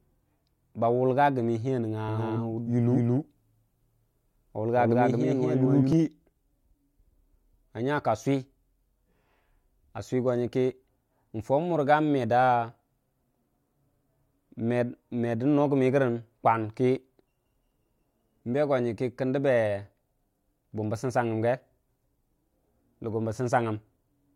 ba wulga gəmmi hii a nənga yuhu a wulga gəmmi a nənga yuku kə ba nya ka swii, a swii gwar maki fau murga merda, gəmən kwan kə n'be go nyən kə kə kən dəbbe bwim bə sənsangbe